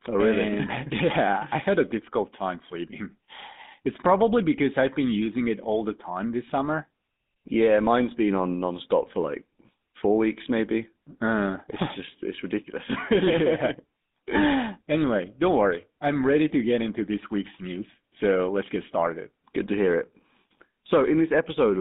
Oh, really? yeah, I had a difficult time sleeping. It's probably because I've been using it all the time this summer. Yeah, mine's been on nonstop for like four weeks, maybe. Uh. It's just, it's ridiculous. yeah. Anyway, don't worry. I'm ready to get into this week's news. So let's get started. Good to hear it. So, in this episode, we're